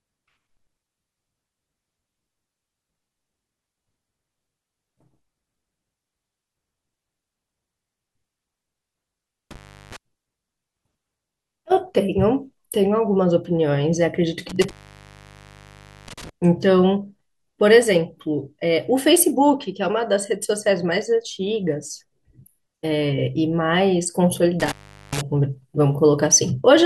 Eu tenho, tenho algumas opiniões e acredito que Então, por exemplo, é, o Facebook, que é uma das redes sociais mais antigas, é, e mais consolidadas, vamos, con- vamos colocar assim. Hoje